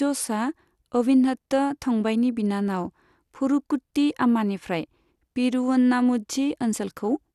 ज'सआ अविन्हट्ट थंबाईनि बिनानाव परुकुट्टी आम्मानिफ्राय पेरूवन्नामुझी ओनसोलखौ